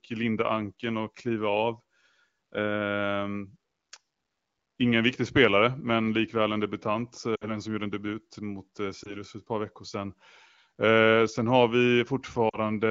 linda anken och kliva av. Eh, ingen viktig spelare, men likväl en debutant, eh, en som gjorde en debut mot eh, Sirius för ett par veckor sedan. Eh, sen har vi fortfarande